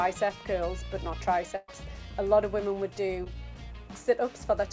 bicep curls, but not triceps. A lot of women would do sit-ups for their